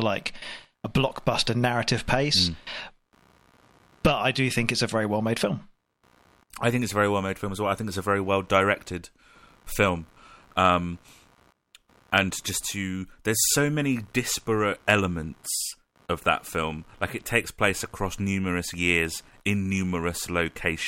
like a blockbuster narrative pace. Mm. But I do think it's a very well made film. I think it's a very well made film as well. I think it's a very well directed film. Um, and just to, there's so many disparate elements of that film. Like it takes place across numerous years in numerous locations,